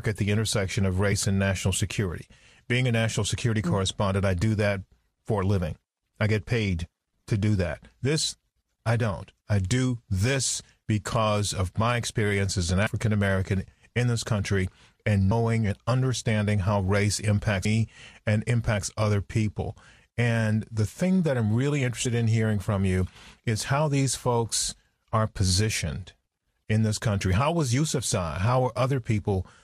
at the intersection of race and national security. Being a national security mm-hmm. correspondent, I do that for a living. I get paid to do that. This, I don't. I do this because of my experience as an African American in this country and knowing and understanding how race impacts me and impacts other people. And the thing that I'm really interested in hearing from you is how these folks are positioned in this country. How was Yousafzai? How are other people